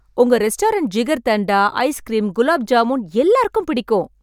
உங்க restaurant jigarthanda, ice cream gulab jamun எல்லாருக்கும் பிடிக்கும்.